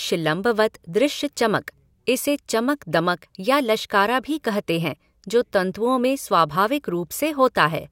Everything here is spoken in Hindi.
लंबवत् दृश्य चमकः इसे चमक दमक या लश्कारा भी कहते हैं जो तंतुओं में स्वाभाविक रूप से होता है।